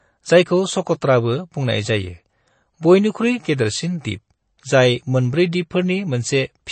जायखौ सक'त्राबो ​​बुंनाय जायो, बयनिख्रुइ गेदेरसिन दिप, जाय मोनब्रै दिपफोरनि मोनसे